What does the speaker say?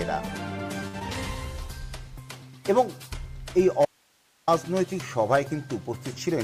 এবং এই অরাজনৈতিক সভায় কিন্তু উপস্থিত ছিলেন